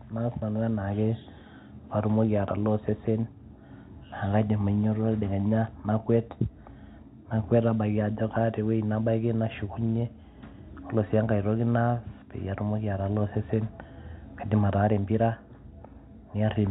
naas nanu enaake pee atumoki atalaa osesen naa kaidim ainyio tedekenya nakwet, nakwet abaiki ajo keeta ewueji nabaiki nashukunyie. Yiolo sii enkae toki naidim naas pee atumoki atalaa osesen naa kaidim ataara empira. Niarr